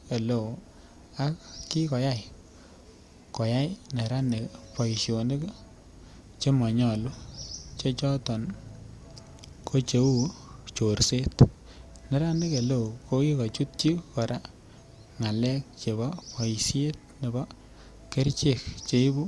eleo ak kikoyai koyai neranik boisionik chemonyolu che choton ko cheu chorset, neranik eleo ko kikochutyi kora ng'alek chebo boisiet nebo kerichek cheibu